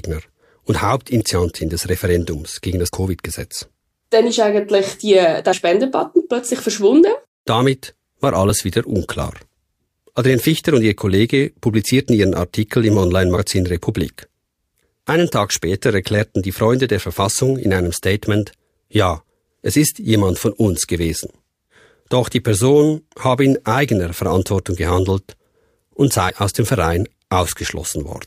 und Hauptinitiantin des Referendums gegen das Covid-Gesetz. Dann ist eigentlich die, der Spendebutton plötzlich verschwunden. Damit war alles wieder unklar. Adrian Fichter und ihr Kollege publizierten ihren Artikel im Online-Magazin Republik. Einen Tag später erklärten die Freunde der Verfassung in einem Statement, ja, es ist jemand von uns gewesen. Doch die Person habe in eigener Verantwortung gehandelt und sei aus dem Verein ausgeschlossen worden.